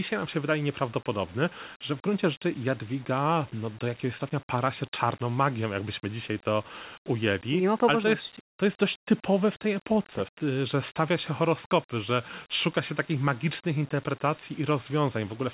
dzisiaj nam się wydaje nieprawdopodobny, że w gruncie rzeczy Jadwiga no, do jakiegoś stopnia para się czarną magią, jakbyśmy dzisiaj to ujęli. Mimo pobożności to jest, to jest dość typowe w tej epoce, że stawia się horoskopy, że szuka się takich magicznych interpretacji i rozwiązań. W ogóle w